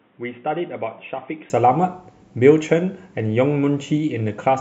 we studied about Shaffiq Selamat Bill Chen and Yong Mun Chee in the class